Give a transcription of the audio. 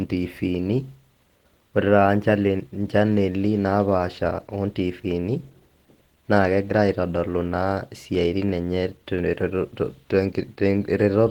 intifini ore taata inchaneli napaasha ontifini naa kegira aitodolu naa isiaitin enye teretoto te to teretoto